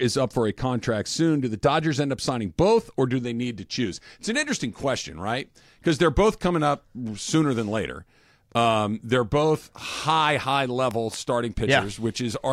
is up for a contract soon. Do the Dodgers end up signing both, or do they need to choose? It's an interesting question, right? Because they're both coming up sooner than later. Um, they're both high, high level starting pitchers, yeah. which is